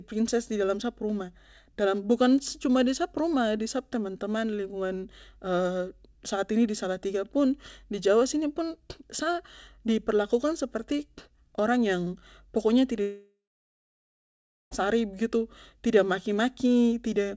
princess di dalam sa pu rumah dalam bukan cuma di sa pu rumah di sa pu teman teman lingkungan saat ini salatiga pun di jawa sini pun sa di perlakukan seperti orang yang pokonya tidak kasari begitu tidak di maki maki